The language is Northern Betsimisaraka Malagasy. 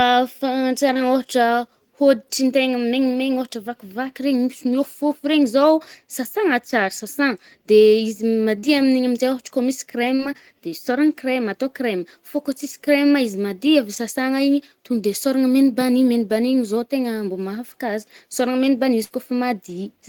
fagnatsaragna ôhatra hôditry antegna megnimegny, ôhatra vakivaky regny, misy miôfofo regny zaho, sasàgna tsara, sasagna. De izy madî aminigny aminjeo ôhatra kô misy krema de osôragna krema, atô krema. Fô kô tsisy krema izy madî avy sasàgna i, to de osôragna meni-banille, meni-banille igny zao tegna mbô mahafaka azy. Sôragna meni-banille izy koà fa mady